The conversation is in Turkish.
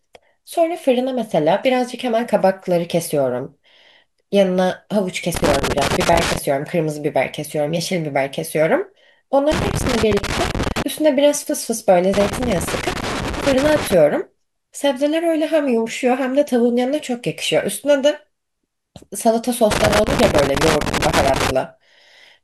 Sonra fırına mesela birazcık hemen kabakları kesiyorum. Yanına havuç kesiyorum biraz, biber kesiyorum, kırmızı biber kesiyorum, yeşil biber kesiyorum. Onların hepsini birlikte üstüne biraz fıs fıs böyle zeytinyağı sıkıp fırına atıyorum. Sebzeler öyle hem yumuşuyor hem de tavuğun yanına çok yakışıyor. Üstüne de salata sosları olur ya böyle yoğurtlu, baharatlı.